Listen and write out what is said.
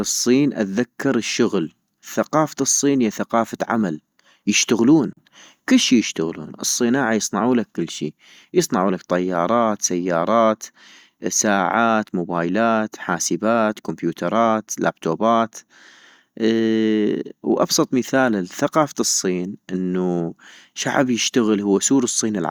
الصين اتذكر الشغل، ثقافة الصين هي ثقافة عمل، يشتغون، كشي يشتغلون - الصناعة يصنعولك كل شيء يصنعولك طيارات سيارات ساعات موبايلات حاسبات كومبيوترات لابتوبات أاا ، وابسط مثال لثقافة الصين انو شعب يشتغل هو سور الصين